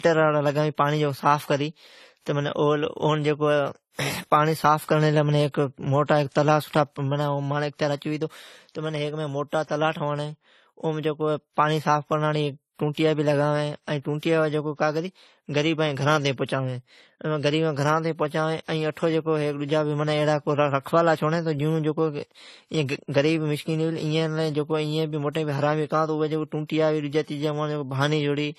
فلٹر ایڑا لگائین جکو ھی پانڑیا صاف کری ۔ مانجا اختیارھی تو ھیک موٹا تلاھ ٹھواڑی این صاف پانڑیا جا ٹوٹیا لگاوین ، این غریبا جی گھرا تاےئین پجاوی این ھیک رکھوالا چھوڑی جکو اوجی دیکھ بھال کری کا تو این غریب اوا ٹونٹیا بھانی چھوڑی چھے